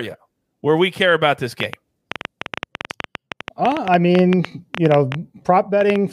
where we care about this game. Uh, I mean, you know, prop betting,